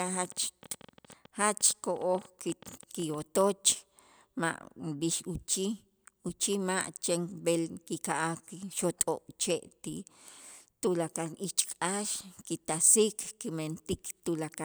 jach jach ko'oj ki'-ki'otoch ma' b'ix uchij, uchij ma' chen b'el kika'aj kixot'o' che' ti tulakal ich k'aax kitasik kimentik tulakal